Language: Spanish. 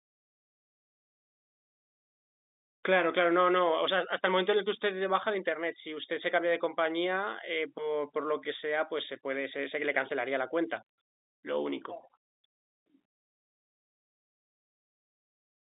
Claro, claro, no, no. O sea, hasta el momento en el que usted baja de internet, si usted se cambia de compañía, eh, por, por lo que sea, pues se puede, se, se le cancelaría la cuenta. Lo único.